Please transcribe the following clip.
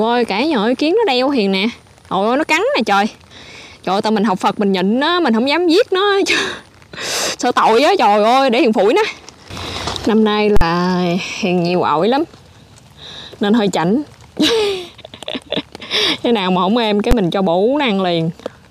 ơi cả nhà kiến nó đeo hiền nè ôi nó cắn nè trời trời tao mình học phật mình nhịn nó mình không dám giết nó sợ tội á trời ơi để hiền phủi nó năm nay là hiền nhiều ổi lắm nên hơi chảnh thế nào mà không em cái mình cho bổ năng liền